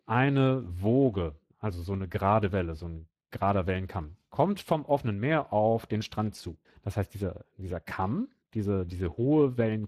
eine Woge, also so eine gerade Welle, so ein gerader Wellenkamm, kommt vom offenen Meer auf den Strand zu. Das heißt, dieser, dieser Kamm, diese, diese hohe